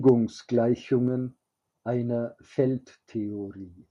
Bewegungsgleichungen einer Feldtheorie.